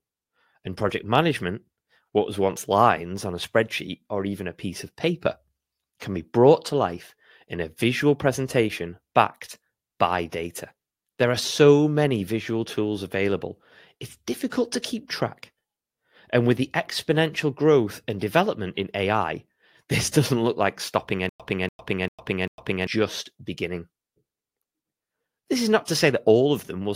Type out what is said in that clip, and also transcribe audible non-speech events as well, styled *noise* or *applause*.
and project management, what was once lines on a spreadsheet or even a piece of paper, can be brought to life in a visual presentation backed by data. There are so many visual tools available, it's difficult to keep track. And with the exponential growth and development in AI, *laughs* this doesn't look like stopping just beginning. This is not to say that all of them will